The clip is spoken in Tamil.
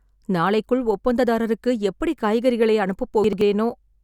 நாளைக்குள் ஒப்பந்ததாரருக்கு எப்படி காய்கறிகளை அனுப்ப போகிறேனோ...